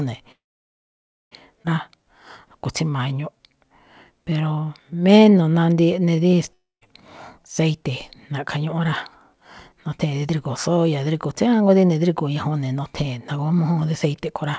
ne̱, rá, rúꞌkho̱ tsíma̱ñuꞌ. Pero, meno nandii eꞌne díi, séite na̱ꞌkha̱ ñúꞌún rá, nuthee̱n rí drígo̱o̱ soya, drígo̱o̱ tsiánguá díni drígo̱o̱ ñajuun ne nothee̱n, na̱gu̱mamújúun dí aceite kho̱ rá.